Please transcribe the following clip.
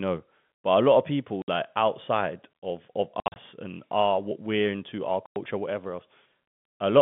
know. But a lot of people like outside of of us and our what we're into, our culture, whatever else. A lot